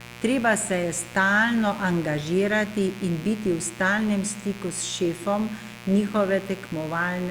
Treba se je stalno angažirati in biti v stalnem stiku s šefom njihove tekmovalne